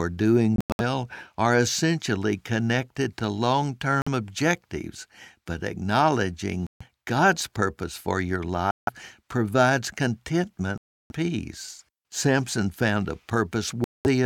doing well are essentially connected to long term objectives, but acknowledging God's purpose for your life provides contentment peace. Samson found a purpose worthy